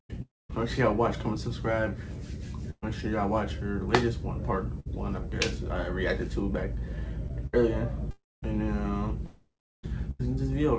make sure y'all watch, comment, subscribe. Make sure y'all watch her latest one part one I guess I reacted to back earlier. And then um, this video,